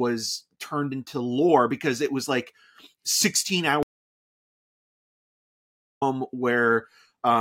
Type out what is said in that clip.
was turned into lore because it was like 16 hour film where